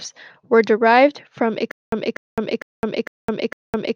were derived from